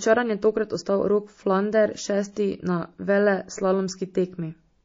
Razočaran je tokrat ostal Rok Flander, šesti na veleslalomski tekmi.